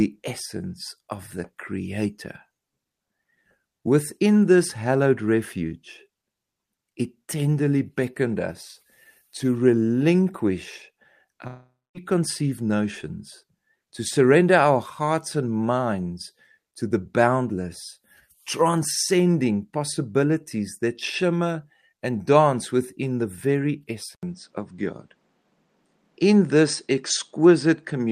the essence of the Creator. Within this hallowed refuge, it tenderly beckoned us to relinquish preconceived notions, to surrender our hearts and minds to the boundless transcending possibilities that shimmer and dance within the very essence of God. In this exquisite communion,